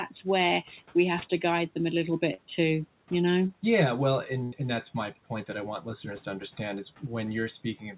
that's where we have to guide them a little bit too you know yeah well and and that's my point that i want listeners to understand is when you're speaking